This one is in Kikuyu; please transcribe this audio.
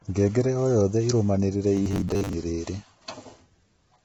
ngengere o nyothe ĩrũmanĩrĩire ihinda-inĩ rĩrĩ